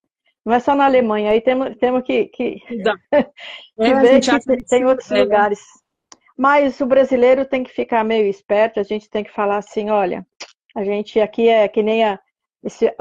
Não é só na Alemanha, aí temos, temos que, que, que é, ver que tem outros é. lugares. Mas o brasileiro tem que ficar meio esperto, a gente tem que falar assim, olha, a gente aqui é que nem a essa